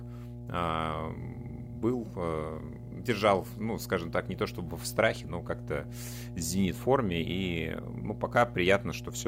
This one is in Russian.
а, был, э, держал, ну, скажем так, не то чтобы в страхе, но как-то зенит в форме. И, ну, пока приятно, что